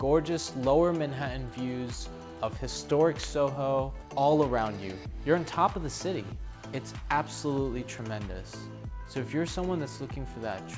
gorgeous lower Manhattan views of historic Soho all around you. You're on top of the city. It's absolutely tremendous. So if you're someone that's looking for that